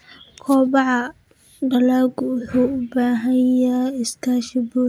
Kobaca dalaggu wuxuu u baahan yahay iskaashi bulsho.